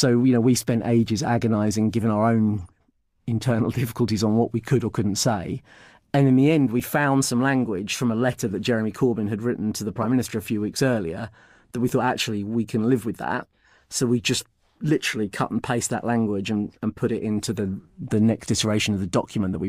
So, you know, we spent ages agonising, given our own internal difficulties on what we could or couldn't say. And in the end, we found some language from a letter that Jeremy Corbyn had written to the Prime Minister a few weeks earlier that we thought actually we can live with that. So we just literally cut and paste that language and, and put it into the, the next iteration of the document that we